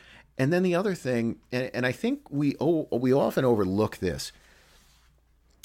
And then the other thing, and, and I think we, oh, we often overlook this,